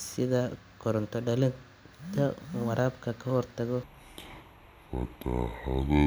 sida koronto dhalinta, waraabka, ka hortagga fatahaadaha,